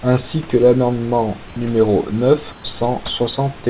Ainsi que l’amendement numéro neuf cent soixante